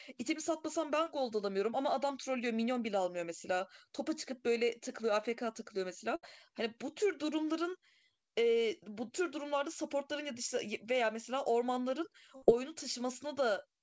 İtemi satmasam ben gold alamıyorum ama adam trollüyor minyon bile almıyor mesela. Topa çıkıp böyle tıklıyor AFK tıklıyor mesela. Hani bu tür durumların e, bu tür durumlarda supportların ya da işte veya mesela ormanların oyunu taşımasına da